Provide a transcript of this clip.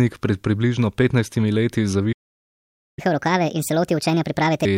pred približno petnajstimi leti zavihal rokave in se lotil učenja priprave te